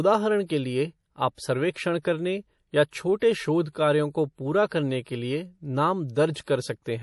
उदाहरण के लिए, आप सर्वेक्षण करने या छोटे शोध कार्यों को पूरा करने के लिए नाम दर्ज़ कर सकते